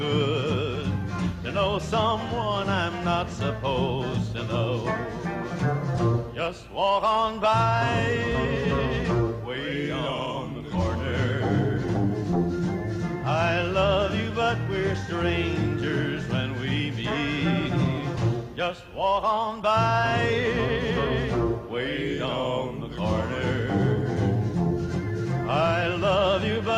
good to know someone I'm not supposed to know just walk on by. Way on the corner. I love you, but we're strangers when we meet. Just walk on by. Way on the corner. I love you, but